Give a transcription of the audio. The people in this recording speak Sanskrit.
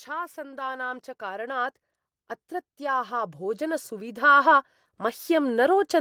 अस्वच्छासन्दानां च कारणात् अत्रत्याः भोजनसुविधाः मह्यं न रोचन्ते,